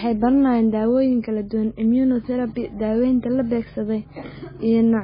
Waxay baranayaan dawooyin kala duwan, immunotherapy, daawaynta la beegsaday, iyo